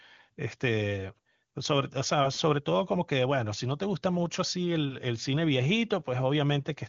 Este, sobre, o sea, sobre todo como que, bueno, si no te gusta mucho así el, el cine viejito, pues obviamente que